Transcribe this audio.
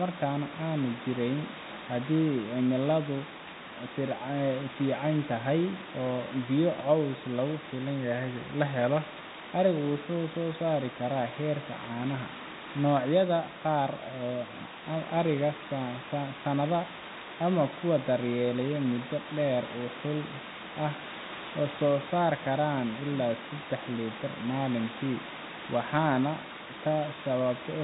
islamarkaana aanu jirranayn haddii cimiladu fiicantahay oo biyo iyo caws lagu filan yahay la helo arigu wuxuu sare u qaadaa heerka caanaha noocyada qaar sida ariga saanada ama kuwa la daryeelayay muddo dheer oo xul ah waxay soo saari karaan ilaa saddex liter maalintii waxaana taa sabab u